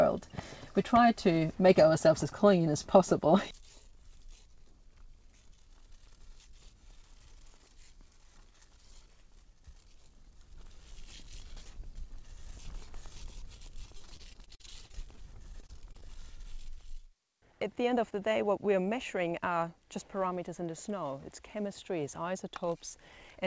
world. We try to make ourselves as clean as possible. at the end of the day, what we're measuring are just parameters in the snow. It's chemistry, it's isotopes, and